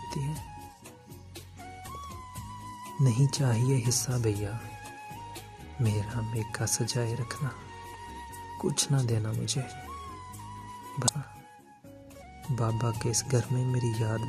लगती है नहीं चाहिए हिस्सा भैया मेरा बेका सजाए रखना कुछ ना देना मुझे बस रखना बाबा के इस घर में मेरी याद